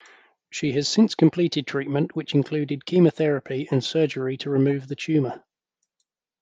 She has since completed treatment, which included chemotherapy and surgery to remove the tumor.